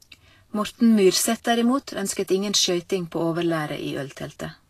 Morten Myrseth derimot, ønsket ingen skøyting på overlæret i ølteltet.